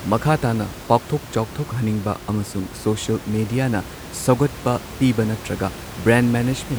ꯃꯈꯥ ꯇꯥꯅ ꯄꯥꯛꯊꯣꯛ ꯆꯥꯎꯊꯣꯛꯍꯟꯅꯤꯡꯕ ꯑꯃꯁꯨꯡ ꯁꯣꯁꯤꯌꯦꯜ ꯃꯤꯗꯤꯌꯥꯅ ꯁꯧꯒꯠꯄ ꯄꯤꯕ ꯅꯠꯇ꯭ꯔꯒ ꯕ꯭ꯔꯥꯟꯗ ꯃꯦꯅꯦꯖꯃꯦꯟꯠ